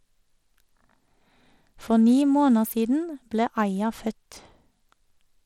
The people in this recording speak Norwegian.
For ni måneder siden ble Aia født.